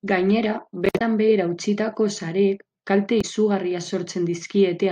Gainera, bertan behera utzitako sareek kalte izugarriak sortzen dizkiete